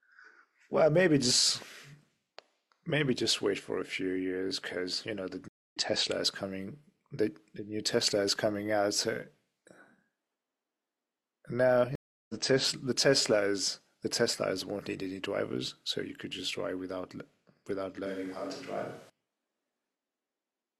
Well, maybe just maybe just wait for a few years because you know the Tesla is coming. The, the new Tesla is coming out. So now, yeah, tes the Tesla is the Teslas won't need any drivers, so you could just drive without le- without learning how to drive.